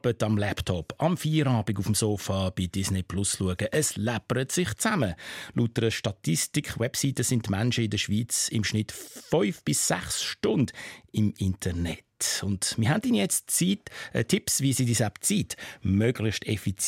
Arbeit am Laptop, am Feierabend auf dem Sofa, bei Disney Plus schauen. Es läppert sich zusammen. Laut einer Statistik-Webseite sind die Menschen in der Schweiz im Schnitt fünf bis sechs Stunden im Internet. Zeit. Und wir haben Ihnen jetzt Zeit, äh, Tipps, wie Sie diese Zeit möglichst effizient